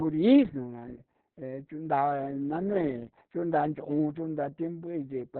juriisnona dechundaba nanue chunda nch'on chunda tiempoe